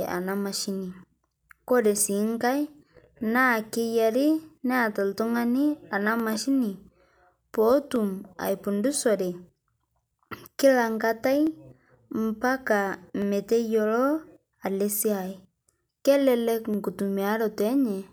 ena mashiin. Kore sii nkaai naa keyaari neeta ltung'ani ena mashini poo otuum aifundusore kila ng'atai mbaaka meteiyeloo ele siai. Kelele nkutumiaroto enye